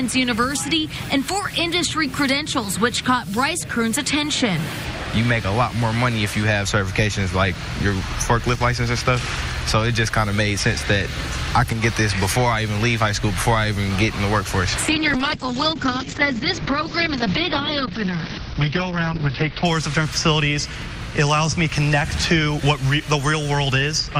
University and four industry credentials, which caught Bryce Kern's attention. You make a lot more money if you have certifications like your forklift license and stuff. So it just kind of made sense that I can get this before I even leave high school, before I even get in the workforce. Senior Michael Wilcox says this program is a big eye opener. We go around, we take tours of different facilities, it allows me to connect to what re the real world is.